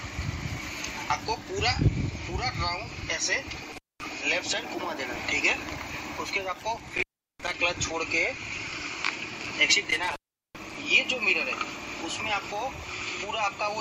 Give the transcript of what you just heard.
आपको पूरा पूरा राउंड ऐसे लेफ्ट साइड घुमा देना है ठीक है उसके बाद आपको क्लच छोड़ के एक्सिट ये जो मिरर है उसमें आपको पूरा आपका वो